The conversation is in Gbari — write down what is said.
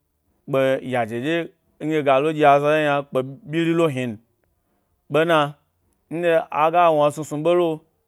kpe yaje ɗye nɗye gale ɗye aza ye yna kpe ɓyiri le hni n. Ɓena, aga wna snu snu ɓe lo,